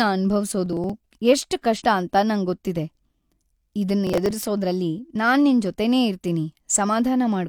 ಅನುಭವ್ಸೋದು ಎಷ್ಟ್ ಕಷ್ಟ ಅಂತ ನಂಗೊತ್ತಿದೆ! ಇದನ್‌ ಎದುರಿಸೋದ್ರಲ್ಲಿ ನಾನ್‌ ನಿನ್‌ ಜೊತೆನೇ ಇರ್ತೀನಿ, ಸಮಾಧಾನ